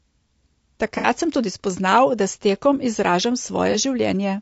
Takrat sem tudi spoznal, da s tekom izražam svoje življenje.